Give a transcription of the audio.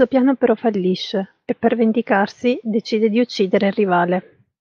piano però fallisce e, per vendicarsi, decide di uccidere il rivale.